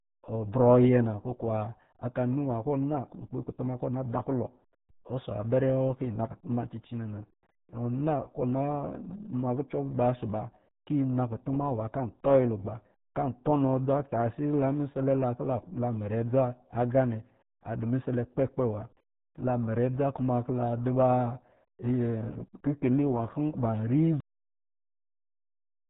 Wɔ brɔ yɛ na kokuwa aka nɔ nwa kɔ̄ ɔ na nkpi kutuma kɔ̄ ɔ da kulɔ ɔsɔ̄ abɛrɛ wɔ kɔ̄ yi na kutuma cici nnɛ na, ɔna kɔ̄ na makacɔ wɔ gba ɔsɔ̄ ba kɔ̄ yina nakuma nwa kɔ̄ an tɔ yi lugba nnɛ, ka tɔ nɔ adza ka risi la misalɛ la kɔ̄ la mir dza agā nnɛ adɔ̄ misala kpɛkpa wa la mɛrɛ adza kuma kɔ̄ la dɔ ba kikɛlinwa kɔ̄ ivɔ